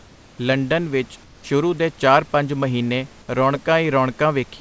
London ਵਿਚ ਸ਼ੁਰੂ ਦੇ ਚਾਰ-ਪੰਜ ਮਹੀਨੇ ਰੌਣਕਾਂ ਈ ਰੌਣਕਾਂ ਵੇਖੀਆਂ.